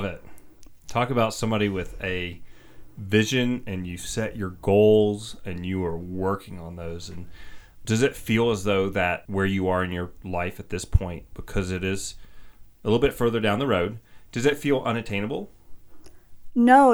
it talk about somebody with a vision and you set your goals and you are working on those and does it feel as though that where you are in your life at this point because it is a little bit further down the road does it feel unattainable no